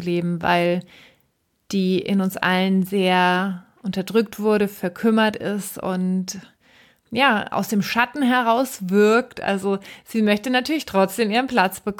leben, weil die in uns allen sehr unterdrückt wurde, verkümmert ist und ja, aus dem Schatten heraus wirkt. Also sie möchte natürlich trotzdem ihren Platz